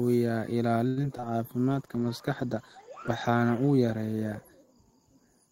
caawiyaa ilaalinta caafimaadka maskaxda waxana uu yareeyaa